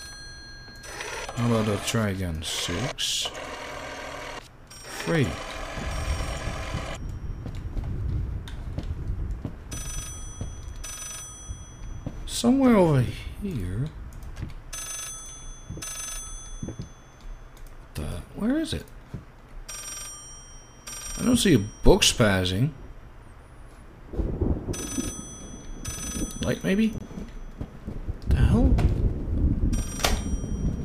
How about I try again? Six. Three. Somewhere over here. The, where is it? I don't see a book spazzing. Like maybe? What the hell?